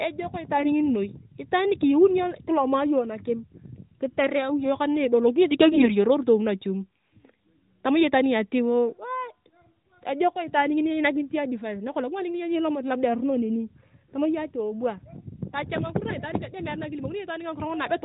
ejok itaa ngini noi, itaan ni kiuni iyong ni kiloma iyong nakim. kitoreu iyong kaina na idolokinio jik akiyiyoroor toomi nachuum. tama iyong itaan nginia ati woou! Ejok itaa ngini kinakinit iyong advice. nakolong kingolikinia iyong ani ilomari labda evuno neni, tama iyong ati wouu bwa, tacham ngakiro na itaan kangini be meere na kilimokinea iyong itaan ngini ngakiro ngunua be